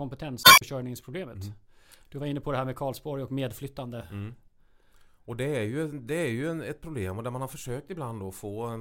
kompetensförsörjningsproblemet. Mm. Du var inne på det här med Karlsborg och medflyttande. Mm. Och det är ju, det är ju ett problem och där man har försökt ibland att få en